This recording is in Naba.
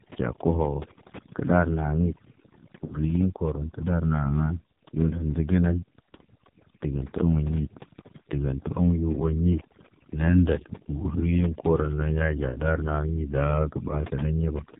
ɟakoho, ka ɗar na ɲik. Huriyin koroon tə ɗarnaŋan, yelhə diginan. Dəgən tə omo ɲit, dəgən omoyo oɲit. Lendel, gurni kooro laɲ ya ɟa ɗar na yiida kə ɓaa teneɲ ɲiba.